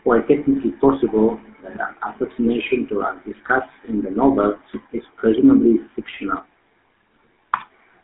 While technically possible, the assassination tool as discussed in the novel is presumably fictional.